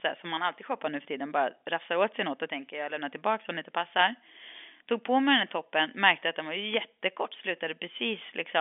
så här, som man alltid shoppar nu för tiden, bara rafsar åt sig något och tänker jag lämnar tillbaka om det inte passar. Tog på mig den här toppen, märkte att den var ju jättekort, slutade precis